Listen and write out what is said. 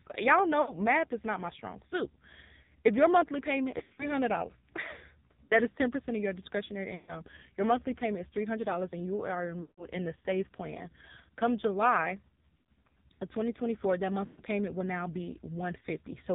y'all know math is not my strong suit. If your monthly payment is $300, That is 10% of your discretionary income. Your monthly payment is $300 and you are enrolled in the SAVE plan. Come July of 2024, that monthly payment will now be 150, so